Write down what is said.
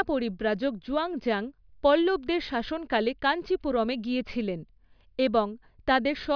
পরিব্রাজক Xuanzang পল্লবদের শাসনকালে কাঞ্চিপুরমে গিয়েছিলেন এবং তাদের